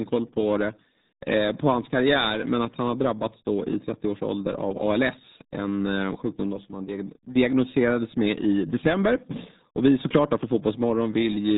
stenkoll på det. Eh, på hans karriär men att han har drabbats då i 30 års ålder av ALS. En sjukdom då som han diag diagnoserades med i december. Och vi såklart från Fotbollsmorgon vill